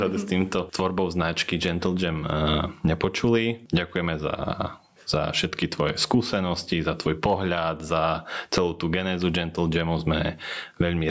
s týmto tvorbou značky Gentle Jam eh, nepočuli. Ďakujeme za za všetky tvoje skúsenosti, za tvoj pohľad, za celú tú genézu Gentle Jamu sme veľmi